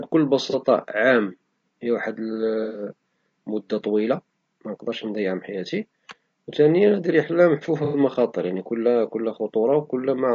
بكل بساطة لأن عام مدة طويلة ومعنقدرشي نضيعا من حياتي وثانيا هدي رحلة محفوفة بالمخاطر، يعني كلها خطورة ومعنعرفوش